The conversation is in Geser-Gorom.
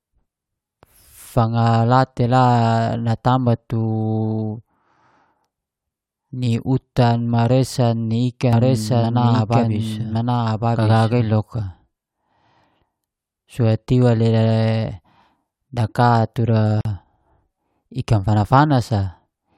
fanga la tela natamba tu ni utan, maresan, ni ikan mana ababis gaga i loka, suat iwa le daka tura iakan fanas-fanas a